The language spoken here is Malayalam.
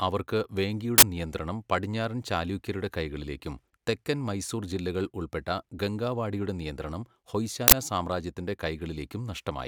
അവർക്ക് വേംഗിയുടെ നിയന്ത്രണം പടിഞ്ഞാറൻ ചാലൂക്യരുടെ കൈകളിലേക്കും തെക്കൻ മൈസൂർ ജില്ലകൾ ഉൾപ്പെട്ട ഗംഗാവാഡിയുടെ നിയന്ത്രണം ഹൊയ്ശാല സാമ്രാജ്യത്തിൻ്റെ കൈകളിലേക്കും നഷ്ടമായി.